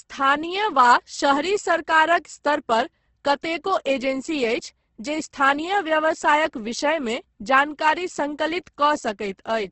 स्थानीय वा शहरी सरकारक स्तरपर, कतेको एजेन्सी अछि, जे स्थानीय व्यवसायक विषयमे, जानकारी सङ्कलितकऽ सकैत अछि।